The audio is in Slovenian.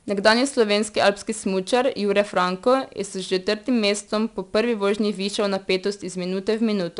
Nekdanji slovenski alpski smučar Jure Franko je s četrtim mestom po prvi vožnji višal napetost iz minute v minuto.